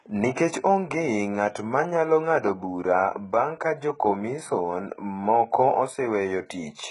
nikech onge ng’at ma nyalo ng’ado bura bang’ ka jokomison moko oseweyo tich.